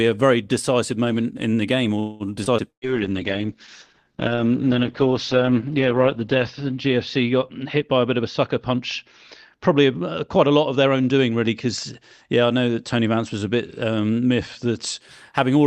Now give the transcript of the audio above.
be a very decisive moment in the game or decisive period in the game. Um, and then of course, um, yeah, right at the death, GFC got hit by a bit of a sucker punch probably a, uh, quite a lot of their own doing, really. Because yeah, I know that Tony Vance was a bit um, miffed that having